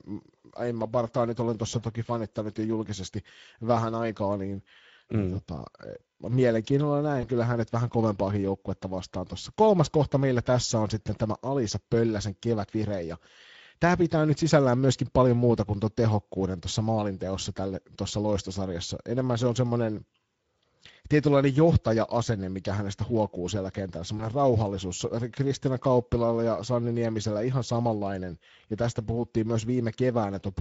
Emma Partaa nyt olen tuossa toki fanittanut jo julkisesti vähän aikaa, niin niin mm. Tota, e, mielenkiinnolla näin kyllä hänet vähän kovempaakin joukkuetta vastaan tuossa. Kolmas kohta meillä tässä on sitten tämä Alisa Pölläsen kevätvire, ja tämä pitää nyt sisällään myöskin paljon muuta kuin tuo tehokkuuden tuossa maalinteossa tälle, tuossa loistosarjassa. Enemmän se on semmoinen tietynlainen johtaja-asenne, mikä hänestä huokuu siellä kentällä, semmoinen rauhallisuus. Kristina Kauppilalla ja Sanni Niemisellä ihan samanlainen, ja tästä puhuttiin myös viime keväänä tuon